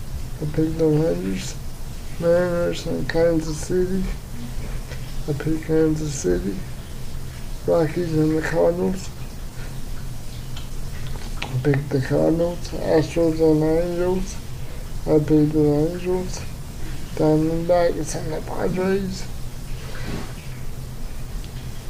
I picked the Rangers, Mariners, and Kansas City. I picked Kansas City, Rockies, and the Cardinals picked the Cardinals, Astros and Angels. I picked the Angels, Diamondbacks, and the Padres.